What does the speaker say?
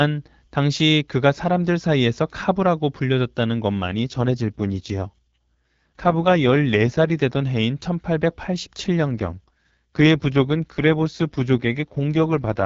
당시 그가 사람들 사이에서 카부라고 불려졌다는 것만이 전해질 뿐이지요. 카부가 14살이 되던 해인 1887년경 그의 부족은 그레보스 부족에게 공격을 받아